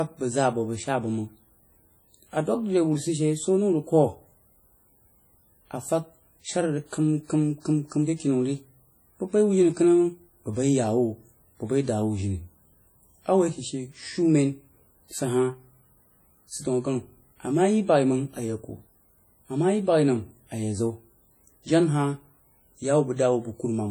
təg bəg zaá bəg bəg shaá bək məng a dwəg ri re wuru a shee soó anau rig kuwo afəg shaar rig kəm-kəm-kəm-kəm re kini wuh ri bəg bai wuh jini kannang məng bəg bai yawu, bəg bai dawu jini, o woi sid she shumen sid hah, sid daun ganuh ma yi bag-i məng nye kuoh, an yi bag-i nəm aye ziu jen-huh yawu bəg dawu man